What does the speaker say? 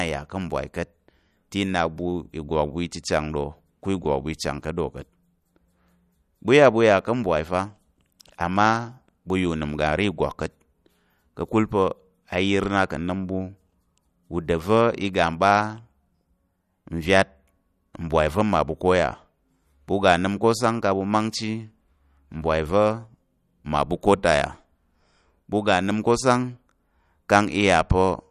n yà ka̱ mbwai ka̱t. Te i nak ɓu ìgwak ɓu ichang ɗo ko ìgwak ɓu ichang ka̱t ɗo ka̱t, ɓu iya ɓu yà ká̱ mbwai fa, amma ɓu yà unəm uga nra ìgwak ka̱t ka̱kul pa̱ ayər na ka̱ nəm ɓu, uda va̱ i ga ɓa i nvyat mbwai va̱ mmaɓu ko yà? Ɓu nəm ko sang kang mangchi mbwai va̱ mma ko ta yà? Ɓu ga nnəm ko sang kang i yà pa̱ ɓu ga nnəm ko sang